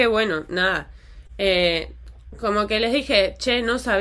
bueno, nada. Eh, como que les dije, che, no